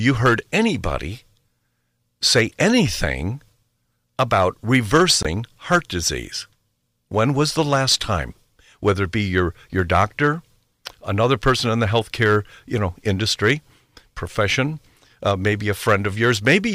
you heard anybody say anything about reversing heart disease? When was the last time? Whether it be your, your doctor, another person in the healthcare, you know, industry, profession, uh, maybe a friend of yours, maybe